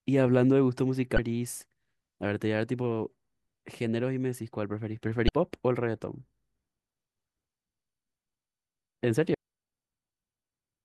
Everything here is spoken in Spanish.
Y hablando de gusto musical, ¿preferís, a ver, te voy a dar tipo géneros y me decís cuál preferís? ¿Preferís pop o el reggaetón? ¿En serio?